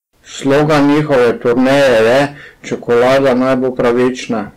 Slogan njihove turneje je Čokolada naj bo pravična!